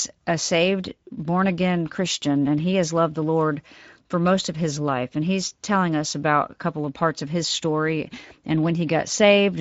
a saved, born again Christian, and he has loved the Lord for most of his life. And he's telling us about a couple of parts of his story and when he got saved,